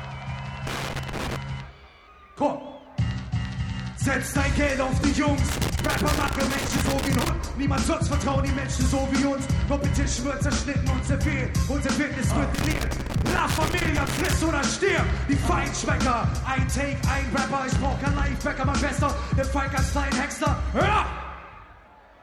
Komm! Setz dein Geld auf die Jungs! Rapper machen Menschen so wie ein Hund. Niemand sonst vertrauen die Menschen so wie uns. Competition wird zerschnitten und zerfehlt. Unser Fitness wird deniert. La Familia, friss oder stirb. Die Feinschmecker. Ein Take, ein Rapper. Ich brauch kein Lifebacker, mein Bester. Der Feind als kleinen Hexter. Hör ab!